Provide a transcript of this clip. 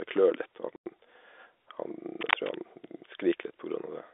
Det klør litt, og han han jeg tror han skriker litt på grunn av det.